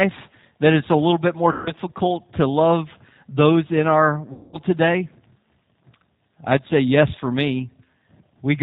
that it's a little bit more difficult to love those in our today? I'd say yes for me. We